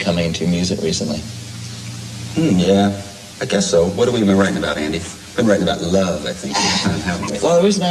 coming into music recently? Hmm, yeah, I guess so. What have we been writing about, Andy? been writing about love, I think, this time, haven't we? Well, the reason I